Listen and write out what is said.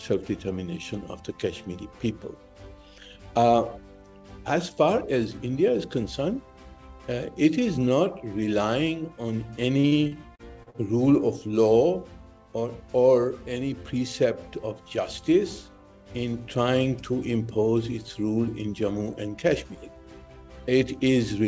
self determination of the Kashmiri people. Uh, as far as India is concerned, uh, it is not relying on any rule of law or, or any precept of justice in trying to impose its rule in Jammu and Kashmir. It is